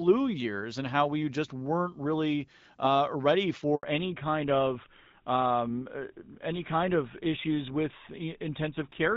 flu years and how we just weren't really uh, ready for any kind of. Um, uh, any kind of issues with intensive care